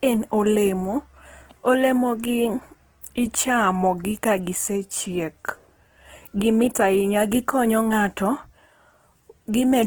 en olemo olemo gi ichamo gi ka gisechiek. Gimit ahinya gikonyo ng'ato, gimedo